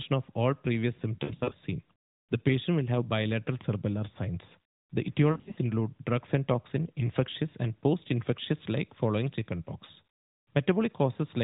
of all previous symptoms are seen. The patient will have bilateral cerebellar signs. The etiologies include drugs and toxin, infectious and post-infectious like following chickenpox. Metabolic causes